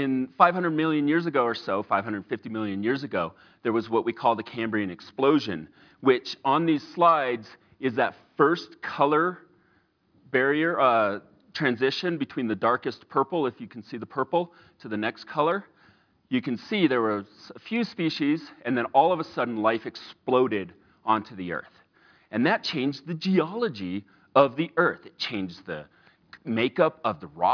in 500 million years ago or so, 550 million years ago, there was what we call the Cambrian explosion, which on these slides is that first color barrier uh, transition between the darkest purple, if you can see the purple, to the next color. You can see there were a few species, and then all of a sudden life exploded onto the Earth. And that changed the geology of the Earth. It changed the makeup of the rocks,